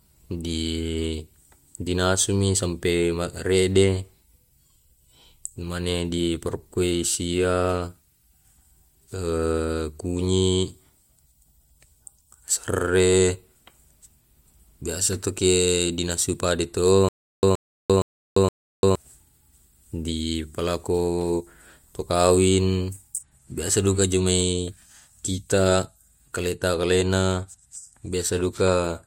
Dinasumi sampe rede, diparekkui sia, kunyi, serre, biasatu dipanusui pade tu duka kita ko kalena.